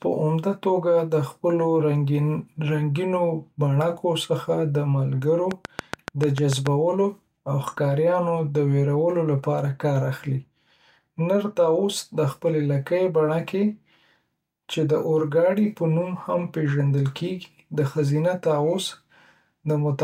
په عمده توګه د خپلو رنګینو بڼکو څخه د ملګرو د جذبولو او د ښکاریانو د ویرولو لپاره کار اخلي. نر طاووس د خپلې لکۍ بڼکې، چې د "اورګاډي" په نوم هم پیژندل کیږي، د ښځینه طاووس د